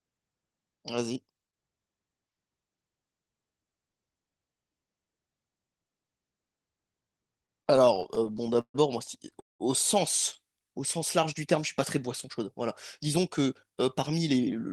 vas-y. Alors, euh, bon, d'abord, moi, si- au sens, au sens large du terme, je suis pas très boisson chaude. Voilà. Disons que euh, parmi les, le-